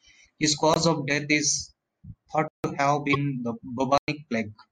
His cause of death is thought to have been the bubonic plague.